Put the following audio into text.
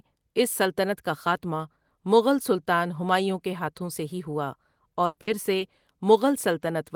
اس سلطنت کا خاتمہ مغل سلطان ہمایوں کے ہاتھوں سے ہی ہوا اور پھر سے مغل سلطنت